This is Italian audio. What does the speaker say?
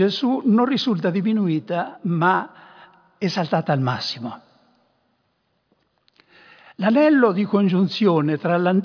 Gesù non risulta diminuita, ma esaltata al massimo. L'anello di congiunzione tra